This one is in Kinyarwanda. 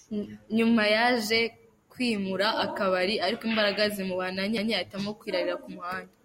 Nyuma yaje kwimura akabari ariko imbaraga zimubana nke ahitamo kwirarira ku muhanda.